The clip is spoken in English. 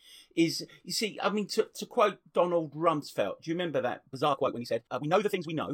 is, you see, I mean, to, to quote Donald Rumsfeld, do you remember that bizarre quote when he said, uh, We know the things we know,